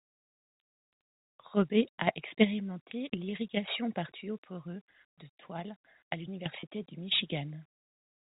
Robey a expérimenté l'irrigation par tuyau poreux de toile à l'université du Michigan.